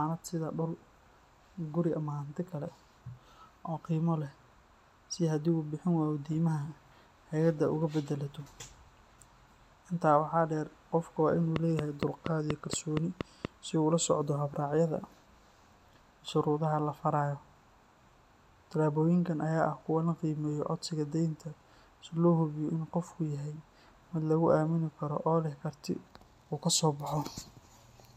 sida dhul, guri ama hanti kale oo qiimo leh si haddii uu bixin waayo deymaha, hay’addu uga baddelato. Intaa waxaa dheer, qofka waa inuu leeyahay dulqaad iyo kalsooni si uu ula socdo habraacyada iyo shuruudaha la farayo. Talaboyinkan ayaa ah kuwa lagu qiimeeyo codsiga deynta, si loo hubiyo in qofku yahay mid lagu aamini karo oo leh karti uu kaga soo baxo.